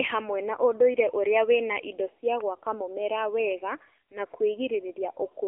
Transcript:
hamwe na ũndũire ũrĩa wĩna Indo cia gwaka mũmera wega na kwĩrĩgĩrĩria